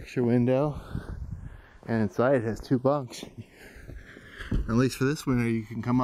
picture window. And inside has two bunks. At least for this winter, you can come